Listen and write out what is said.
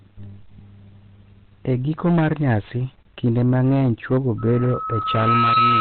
E giko mar nyasi, kinde mang’eny chwogo bedo e chal mar ng’iyo